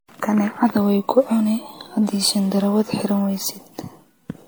Kanececadha waykucuni hadi shandarawat hiranweysid.